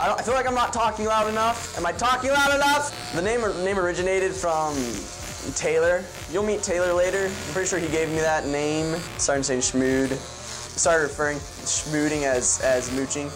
I, I, feel like I'm not talking loud enough. Am I talking loud enough? The name, name originated from Taylor. You'll meet Taylor later. I'm pretty sure he gave me that name. Started saying schmood. Started referring schmooding as, as mooching.